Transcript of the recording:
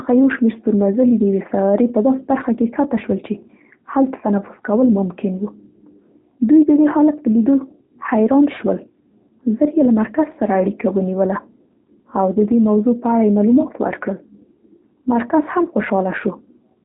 څخه یو شمېر ستورمزلي د یوې سیارې په داسې برخه کې کښته شول چې هلته تنفس کول ممکن و. دوی د دې حالت په لیدو حیران شول. زر یې له مرکز سره اړیکه ونیوله او د دې موضوع په اړه یې معلومات ورکړل. مرکز هم خوشحاله شو.